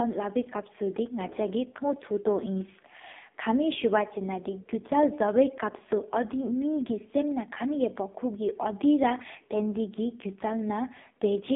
ླ་བི་ཀབས་པས་དི་ནག་ཅ་གི་ཐོག་ཅུ་སྟོ་ཨིན། ཁ་མི་སུ་བ་ཅེ་ན་ཀུ་ཆལ་ཟོ་པའི་ཀབས་སྨོ། ཀུ་ཆལ་ཟོ་སྐེན་མ་གི་སེམ་ན་ཁེན་ཡེ་བོ། ཨོ་དེ་ར་དེན་དི་གི་ཀུ་ཆལ་ན།